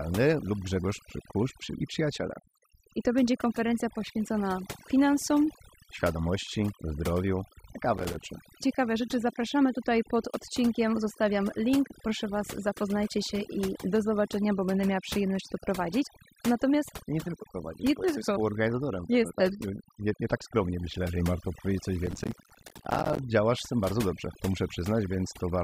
specjalny lub Grzegorz Kusz i przyjaciele. I to będzie konferencja poświęcona finansom, świadomości, zdrowiu, ciekawe rzeczy. Ciekawe rzeczy. Zapraszamy tutaj pod odcinkiem. Zostawiam link. Proszę Was, zapoznajcie się i do zobaczenia, bo będę miała przyjemność to prowadzić. Natomiast. I nie tylko prowadzić, nie bo tylko. jesteś współorganizatorem. Tak? Jestem. Tego, tak? nie, nie tak skromnie myślę, że Marto powiedzieć coś więcej a działasz z tym bardzo dobrze, to muszę przyznać, więc to